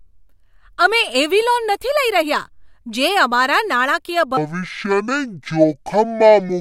અમે એવી લોન નથી લઈ રહ્યા, જે અમારા નાણાકીય ભવિષ્યને જોખમમાં